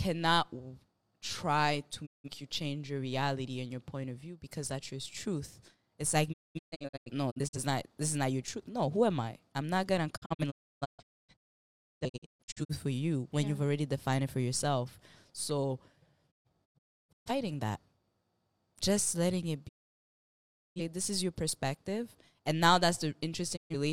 cannot try to make you change your reality and your point of view because that's your truth. It's like me saying like, no, this is not this is not your truth. No, who am I? I'm not gonna come and like defy truth for you when yeah. you've already defined it for yourself. So not fighting that. Just letting it this is your perspective. And now that's the interesting